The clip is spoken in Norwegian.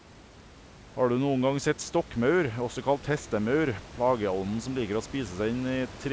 Har du noen gang sett stokkmaur , også kalt hestemaur, plageånden som liker å spise seg inn i